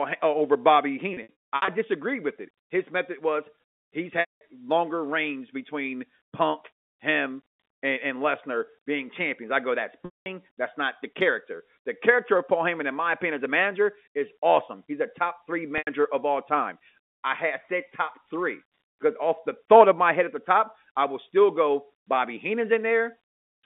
uh, over Bobby Heenan. I disagree with it. His method was he's had longer reigns between Punk, him, and, and Lesnar being champions. I go, that's booking. That's not the character. The character of Paul Heyman, in my opinion, as a manager, is awesome. He's a top three manager of all time. I had said top three because off the thought of my head at the top, I will still go Bobby Heenan's in there,